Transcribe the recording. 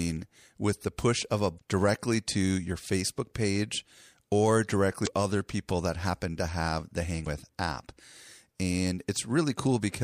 with the push of a directly to your Facebook page or directly other people that happen to have the Hang With app. And it's really cool